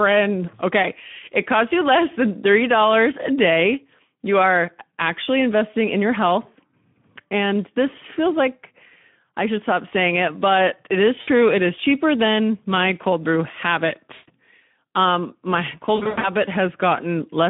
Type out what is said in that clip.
Erin? Okay, it costs you less than $3 a day. You are actually investing in your health. And this feels like I should stop saying it, but it is true. It is cheaper than my cold brew habit. Um, my cold brew habit has gotten less